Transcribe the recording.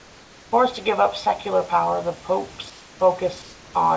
Forced to give up secular power, the popes focused on